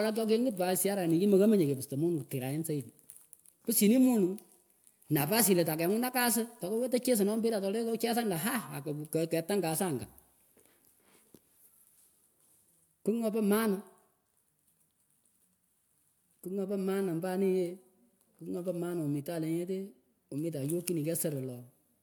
walaka choh kengit pat isharenichich mehamenyeh kepistah monigh tira yan zaidi pischinih monigh nafasi lah takengunah kasih tekaah wetah chesanoh mpira tonletoh chesan lah lah ako ku tang kasih angah kugh nyopah maana kugh nyopah maana ombanieeh kugh nyopah maana omitan lenyetteh omitan yok chinih keyh gehrah lo